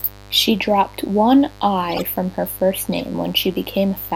She dropped one 'l' from her first name when she became a